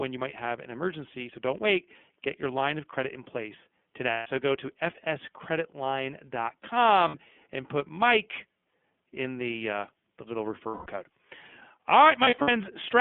when you might have an emergency, so don't wait. Get your line of credit in place today. So go to fscreditline.com and put Mike in the uh, the little referral code. All right, my friends,